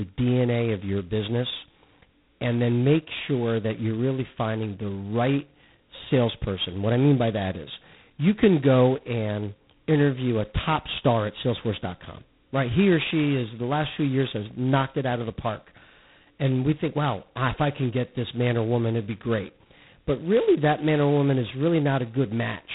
the DNA of your business, and then make sure that you're really finding the right salesperson. What I mean by that is you can go and interview a top star at Salesforce.com right? He or she is the last few years has knocked it out of the park and we think, wow, if I can get this man or woman, it'd be great. But really, that man or woman is really not a good match